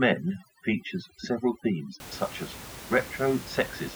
Men" features several themes such as retro-sexism